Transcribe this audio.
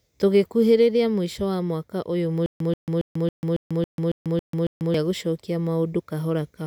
Tũgĩkuhĩrĩria mwĩsho wa mwaka ũyũ gũcokia maũndũ kahora